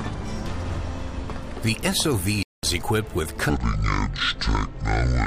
The SOV is equipped with cutting-edge technology,